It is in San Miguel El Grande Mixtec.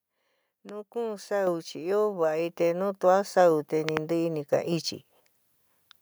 nu kuún saú chi ɨó va'ɨ, te nu tuaá saú te ni ntɨɨ ni ka ichɨ.